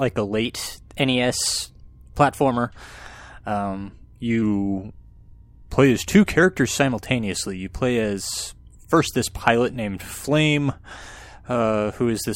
like a late NES platformer. Um, you play as two characters simultaneously. You play as first this pilot named Flame, uh, who is